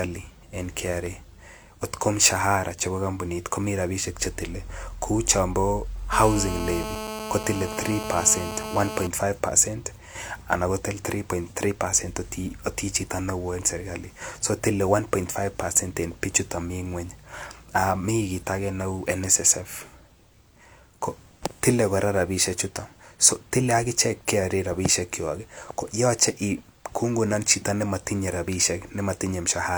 en KRA angot ko mushara komi rabisiek chetinye kou chon bo housing levy kotile 3 pacen anan 3.3 en bik Che echen en serkali so tile 1.5 pacen en bik Che mi ngwony miten kit age neu nssf ko tile kora rabisiechuto tile agichek KRA rabisiek kwak ko yoche ngunon kou chito nematimye rabisiek anan mshahara